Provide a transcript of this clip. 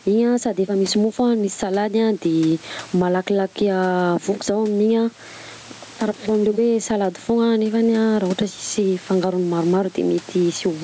iny a sady efa misy mofo a misy salady a de malakilaky voky zaho amin'iny a par raport aminy le salady foagna a nefany a raha ohatra sisy fangarony maromaro de mety sy ho